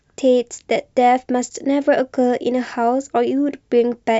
dictates that death must never occur in a house or it would bring bad